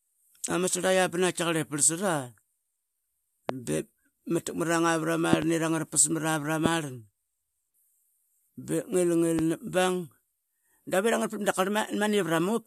amasrlaiyia be parlsat a da ma takmariring vrlama i rang ngara pasmat prama rlan. Biip ngilngil na bang. davarang ngra. da qarl mani vrama